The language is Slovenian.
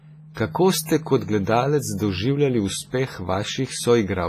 Kako ste kot gledalec doživljali uspeh vaših soigralcev?